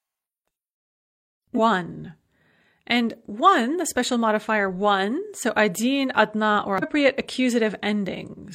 one. And one, the special modifier one, so один, одна, or appropriate accusative endings.